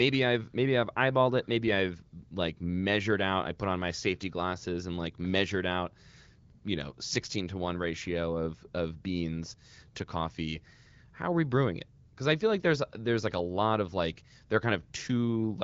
maybe I've maybe I've eyeballed it. Maybe I've like measured out. I put on my safety glasses and like measured out, you know, sixteen to one ratio of of beans to coffee. How are we brewing it? Because I feel like there's there's like a lot of like there are kind of two